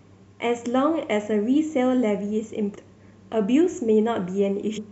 as long as a resale levy is imposed abuse may not be an issue